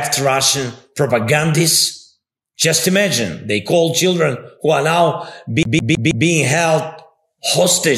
backed Russian propagandists. Just imagine they call children who are now being held hostage